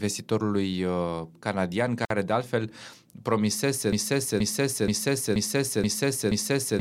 investitorului uh, canadian, care de altfel promisese